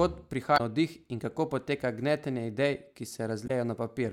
kod prihaja navdih in kako poteka gnetenje idej, ki se razlijejo na papir?